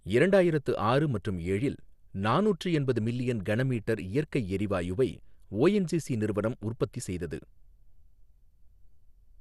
இரண்டாயிரத்து ஆறு மற்றும் ஏழில் நானூற்று எண்பது மில்லியன் கனமீட்டர் இயற்கை எரிவாயுவை ஓஎன்ஜிசி நிறுவனம் உற்பத்தி செய்தது.